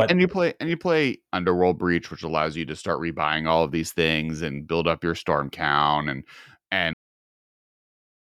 what. And you play and you play Underworld Breach, which allows you to start rebuying all of these things and build up your storm count and and